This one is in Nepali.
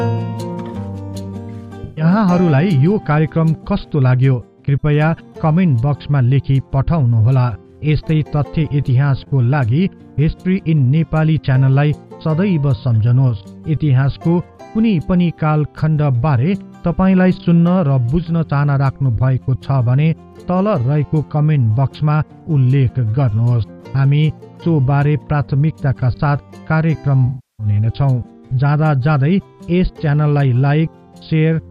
यहाँहरूलाई यो कार्यक्रम कस्तो लाग्यो कृपया कमेन्ट बक्समा लेखी पठाउनुहोला यस्तै तथ्य इतिहासको लागि हिस्ट्री इन नेपाली च्यानललाई सदैव सम्झनुहोस् इतिहासको कुनै पनि कालखण्ड बारे तपाईँलाई सुन्न र बुझ्न चाहना राख्नु भएको छ भने तल रहेको कमेन्ट बक्समा उल्लेख गर्नुहोस् हामी बारे प्राथमिकताका साथ कार्यक्रम बनाउने नै छौँ जाँदा जाँदै यस च्यानललाई लाइक सेयर